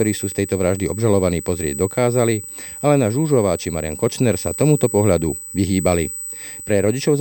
ktorí sú z tejto vraždy obžalovaní pozrieť dokázali, ale na Žužová či Marian Kočner sa tomuto pohľadu vyhýbali. Pre rodičov